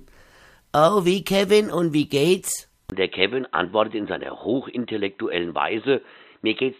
oh, wie Kevin und wie geht's? Und der Kevin antwortet in seiner hochintellektuellen Weise, mir geht's